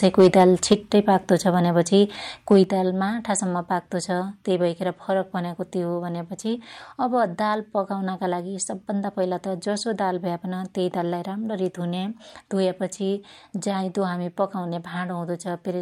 कोई दाल छिट्टै पाक्तो छ भन्यापछि काई दात माठा सम्म पाक्तो छ । त्यई भैखेर फरक त्यो हो भन्या पछि अब दाल पकाउनाका लागी सब भन्दा पईला त जसो दाल भयापन त्यई दाललाई राम्णी धुन्या, धुयापछि जाइदो हामि पकाउन्या भाणो हुदो छ